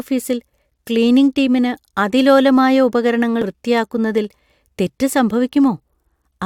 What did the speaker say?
ഓഫീസിൽ ക്ലീനിംഗ് ടീമിന് അതിലോലമായ ഉപകരണങ്ങൾ വൃത്തിയാക്കുന്നതിൽ തെറ്റ് സംഭവിക്കുമോ?